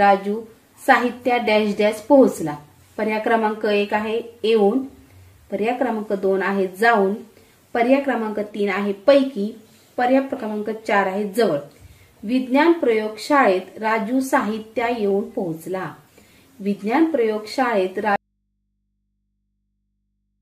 राजू साहित्या dash dash पोहोचला पर्याय क्रमांक एक आहे येऊन पर्याय क्रमांक दोन आहे जाऊन पर्याय क्रमांक तीन आहे पैकी पर्याय क्रमांक चार आहे जवळ विज्ञान प्रयोगशाळेत राजू साहित्या येऊन पोहोचला विज्ञान प्रयोगशाळेत राजू